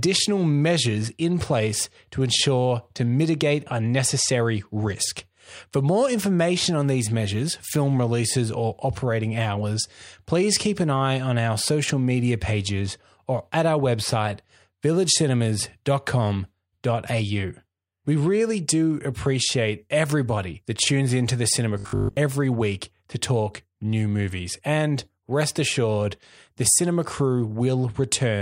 additional measures in place to ensure to mitigate unnecessary risk. For more information on these measures, film releases, or operating hours, please keep an eye on our social media pages or at our website, villagecinemas.com.au. We really do appreciate everybody that tunes into the Cinema Crew every week to talk new movies. And rest assured, the Cinema Crew will return